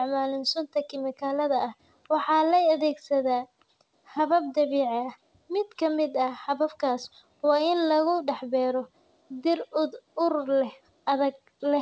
isticmaalin sunta kiimikalada ah, waxaa la adeegsadaa habab dabiici ah. Mid ka mid ah hababkaas waa in lagu dhex beero dhir